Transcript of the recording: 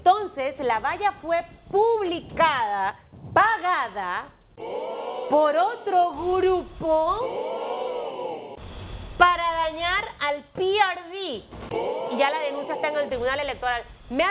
Entonces, la valla fue publicada, pagada por otro grupo para dañar al PRD. Y ya la denuncia está en el Tribunal Electoral. Me